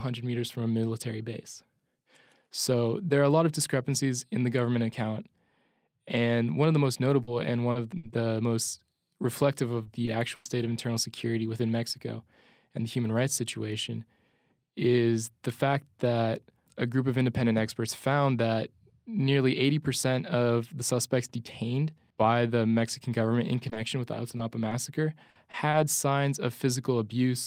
100 meters from a military base. So there are a lot of discrepancies in the government account. And one of the most notable and one of the most reflective of the actual state of internal security within Mexico and the human rights situation is the fact that a group of independent experts found that nearly 80% of the suspects detained by the Mexican government in connection with the Ayotzinapa massacre had signs of physical abuse,